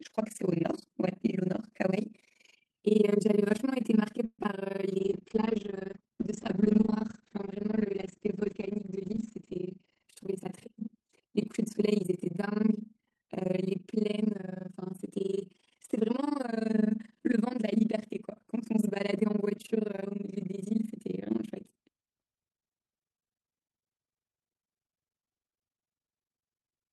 je crois que c'est au nord. Ouais, l'île au nord, Kauai. Et euh, j'avais vachement été marquée par euh, les plages euh, de sable noir. Enfin, vraiment, le- l'aspect volcanique de l'île, c'était, je trouvais ça très beau. Les couchers de soleil, ils étaient dingues. Euh, les plaines, euh, enfin, c'était, c'était vraiment euh, le vent de la liberté, quoi. Quand on se baladait en voiture euh, au milieu des îles, c'était vraiment chouette.